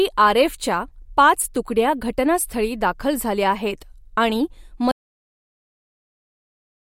एनडीआरएफ़च्या पाच तुकड्या घटनास्थळी दाखल झाल्या आहेत आणि मदत